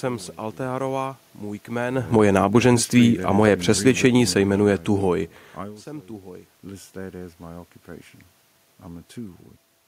jsem z Altearoa, můj kmen, moje náboženství a moje přesvědčení se jmenuje Tuhoj. Jsem Tuhoj.